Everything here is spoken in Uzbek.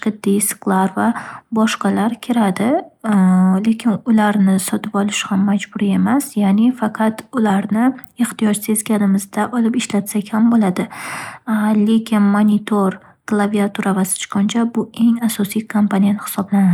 disklar va boshqalar kiradi. Lekin ularni sotib olish ham majburiy emas, ya'ni faqat ularni ehtiyoj sezganimizda olib ishlatsak ham bo'ladi. Lekin, monitor, klaviatura va sichqoncha bu - eng asosiy komponent hisoblanadi.